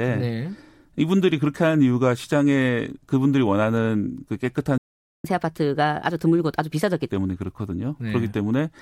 네. 이분들이 그렇게 하는 이유가 시장에 그분들이 원하는 그 깨끗한 새 아파트가 아주 드물고 아주 비싸졌기 때문에 그렇거든요. 네. 그렇기 때문에